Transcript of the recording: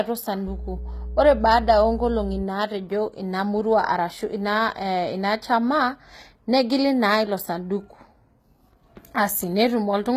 atua osanduku ore baada onkolong'i natejo ina murua arashu ina eh chama negili naa ilo sanduku asi netum oltung'ani